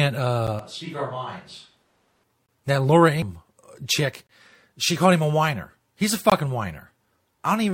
uh, speak our minds. That Laura Ingraham chick, she called him a whiner. He's a fucking whiner. I don't even,